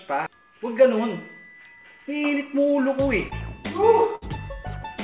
pa. Huwag ganun. Niinit mo ulo ko eh. Woo! Oh!